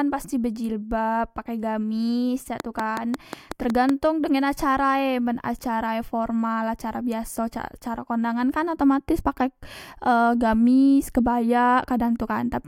kan pasti bejilbabpakai gamis cak tu kan tergantong dengan acara e men acarae formal acara biaso cak acara kondangan kan otomatis pakai eh gamis kebayak kadang tu kan tapi